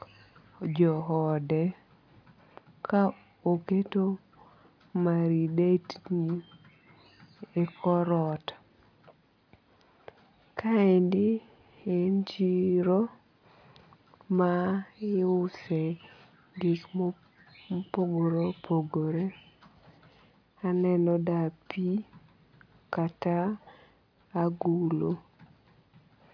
jo ode ka oketo maridetni e kor ot. Kaendi en chiro ma iuse gik mopogore opogore. Aneno dapi kata agulu.